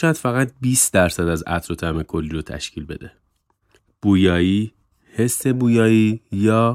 شاید فقط 20 درصد از عطر و طعم کلی رو تشکیل بده. بویایی، حس بویایی یا